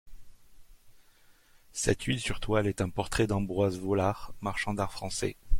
Cette huile sur toile est un portrait d'Ambroise Vollard, marchand d'art français.